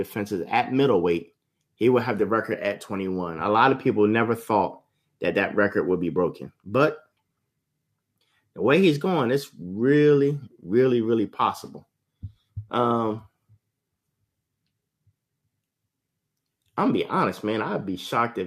defenses at middleweight. He will have the record at 21. A lot of people never thought that that record would be broken. But the way he's going, it's really, really, really possible. Um, I'm gonna be honest, man. I'd be shocked if